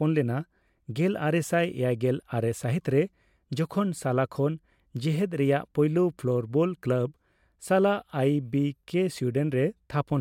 ᱞᱮᱱᱟ ᱜᱮᱞᱟᱨᱮᱥᱟᱭ ᱮᱭᱟᱭᱜᱮᱞ ᱟᱨᱮ ᱥᱟᱹᱦᱤᱛ ᱨᱮ ᱡᱚᱠᱷᱚᱱ ᱥᱟᱞᱟ ᱠᱷᱚᱱ ᱡᱮᱦᱮᱫ ᱨᱮᱭᱟᱜ ᱯᱳᱭᱞᱳ ᱯᱷᱞᱳᱨᱵᱚᱞ ᱠᱞᱟᱵᱽ, ᱥᱟᱞᱟ ᱟᱭᱹᱵᱤᱹᱠᱮ, ᱥᱩᱭᱰᱮᱱ ᱨᱮ ᱛᱷᱟᱯᱚᱱ